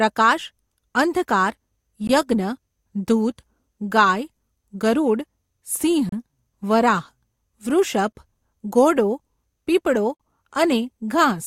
પ્રકાશ, અંધકાર, યજ્ઞ, ઘૂત, ગાય, ગરૂડ, સિંહ, વરાહ, વૃષભ, ઘોડો, પીપળો, અને ઘાસ.